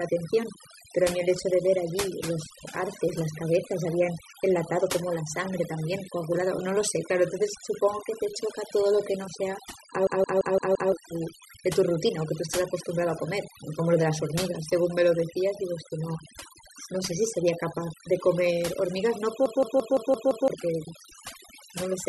atención. Pero a mí el hecho de ver allí los arces, las cabezas, habían enlatado como la sangre también, coagulada, no lo sé, claro. Entonces supongo que te choca todo lo que no sea algo tu de tu rutina o que tú estés acostumbrado a comer, como lo de las hormigas, según me lo decías, digo, es que no, uf, no sé si sería capaz de comer hormigas, no porque uf, no lo